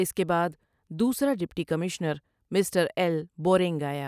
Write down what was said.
اس کے بعد دوسرا deputy commissioner mister L Boring آیا ۔